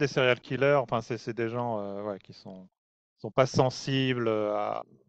des serial killers, enfin, c'est c'est des gens euh, ouais, qui sont... sont pas sensibles euh, à